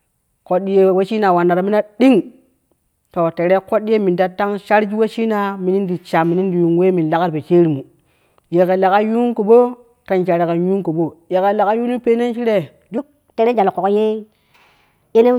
koddi ye weshina wanna ro mina dina to teere koddi ye min ta tans shar shig weshina minin ti sha minin yuun we min lega ti po sheerimu yeke lega ken yuun kobo, ken shari ken yuun kobo ye ke lega yuunin pennen shire duk teere jwal koko yee ne